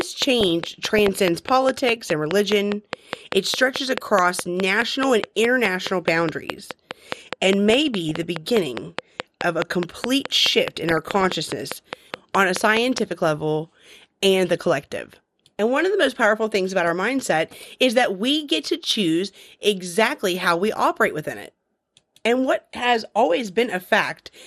this change transcends politics and religion. It stretches across national and international boundaries and may be the beginning of a complete shift in our consciousness on a scientific level and the collective. And one of the most powerful things about our mindset is that we get to choose exactly how we operate within it. And what has always been a fact